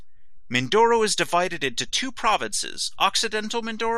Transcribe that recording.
Mindoro is divided into two provinces Occidental Mindoro